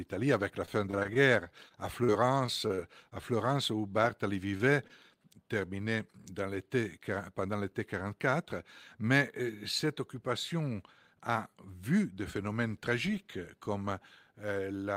l'Italie avec la fin de la guerre, à Florence, euh, à Florence où Bartali vivait, terminée dans pendant l'été 44, mais euh, cette occupation a vu des phénomènes tragiques comme euh, la